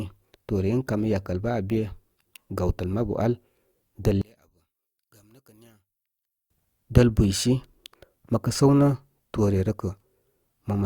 toore in kamə yakəl bə abe. Gamnə’ kə niya ɗl buysi məkə səw nə toore rə kə̍, mo mə